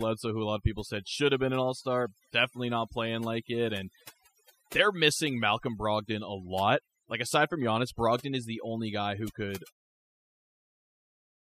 Bledsoe, who a lot of people said should have been an all star, definitely not playing like it, and they're missing Malcolm Brogdon a lot. Like aside from Giannis, Brogdon is the only guy who could last year craft his way into the key